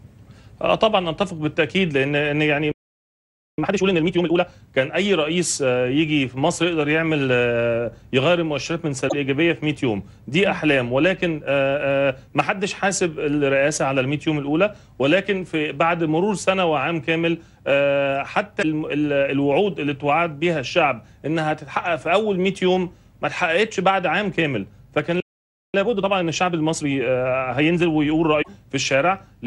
آه، طبعا اتفق بالتاكيد لان ان يعني ما حدش يقول ان ال يوم الاولى كان اي رئيس آه، يجي في مصر يقدر يعمل آه، يغير المؤشرات من سلبيه لايجابيه في 100 يوم دي احلام ولكن ما حدش حاسب الرئاسه على ال 100 يوم الاولى ولكن في بعد مرور سنه وعام كامل حتى الوعود اللي توعد بها الشعب انها هتتحقق في اول 100 يوم ما اتحققتش بعد عام كامل فكان لابد طبعا ان الشعب المصري آه، هينزل ويقول رايه في الشارع